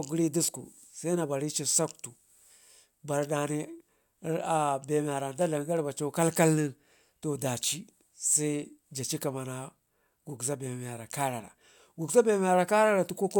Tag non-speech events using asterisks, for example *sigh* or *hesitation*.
gəri l'disku sena barici saktu, berda nen *hesitation* be miwara da dlam ggrvaca kalkal nen to daci se jaci gəma na be miwara karara gugza be miwara karararatku